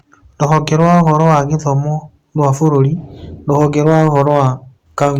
Rũhonge rwa ũhoro wa gĩthomo rwa bũrũri, rũhonge rwa ũhoro wa kaunti